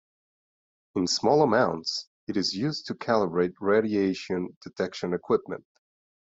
In small amounts, it is used to calibrate radiation-detection equipment.